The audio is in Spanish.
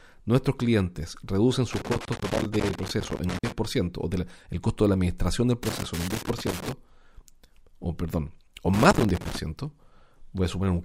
nuestros clientes reducen sus costos total de proceso en un 10%, o el costo de la administración del proceso en un 10%, o perdón, o más de un 10%, voy a suponer un